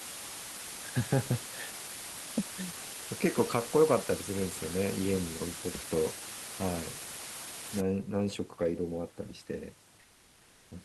結構かっこよかったりするんですよね。家に置いとくと。はい。何、何色か色もあったりして、